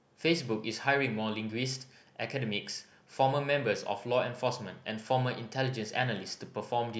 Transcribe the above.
Facebook is hiring more linguist academics former members of law enforcement and former intelligence analyst to perform